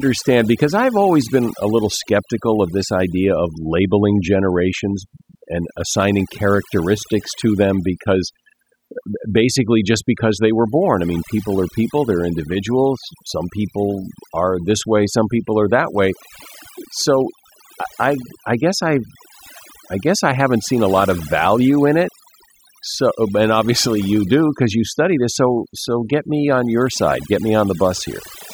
understand because I've always been a little skeptical of this idea of labeling generations and assigning characteristics to them because basically just because they were born. I mean, people are people, they're individuals. Some people are this way, some people are that way. So I I guess I I guess I haven't seen a lot of value in it. So and obviously you do because you study this. So so get me on your side. Get me on the bus here.